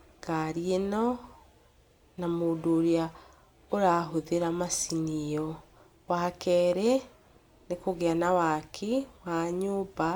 ngari ĩno na mũndũ ũrĩa ũrahũthĩra macini ĩyo, wa kerĩ nĩ kũgĩa na waki wa nyũmba